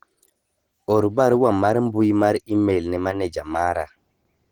or barua mar mbui mar email ne maneja mara